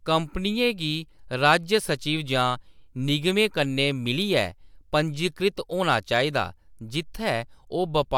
कंपनियें गी राज्य सचिव जां निगमें कन्नै मिलियै पंजीकृत होना चाहिदा जित्थै ओह्‌‌